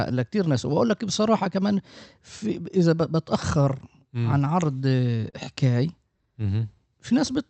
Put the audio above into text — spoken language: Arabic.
لكثير ناس واقول لك بصراحه كمان في اذا بتاخر م. عن عرض حكايه في ناس